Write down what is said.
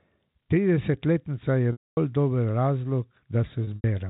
Tridesetletnica je dovolj dober razlog, da se zberemo.